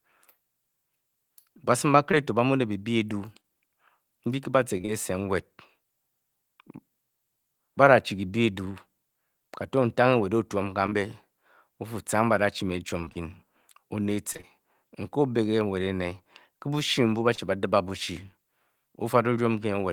Bwesing bakeri ba|mu ne byibi eduu mbyi ba|ce ke kyise nwet badachi byi bi eduu, a ba|ce ke kyise nwet kato ntange ebe ke o|twom kambe o|fa ca ng badachi me chwom nkyi o-ne ece nke a o|be nwet ke bushi mbu ba|chi be dip buchi o-fat orwom